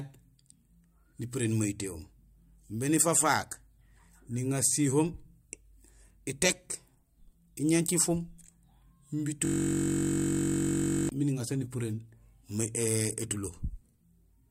nipurénul mayitehoom. Imbi nifafaak, niŋa sihoom étéék, iñince ifuum, imbi ituuŋ; mi niŋa so nipuréén étulo.